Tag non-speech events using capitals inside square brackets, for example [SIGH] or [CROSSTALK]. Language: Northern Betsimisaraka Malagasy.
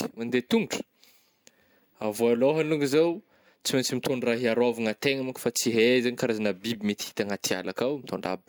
mandeha tongotra, [NOISE] voalôhagny longagny zaho tsy maintsy mitondra iarôvagna tegna manko fa tsy hay zegny karazagna biby mety hita agnaty ala akao, mitôndra